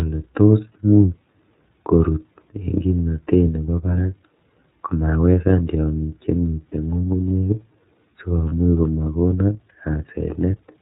olee toos imuuch koruut en kimnotet neboo barak komawesan tiong'ik chemiten ng'ung'unyek sikomuch komokonon asenet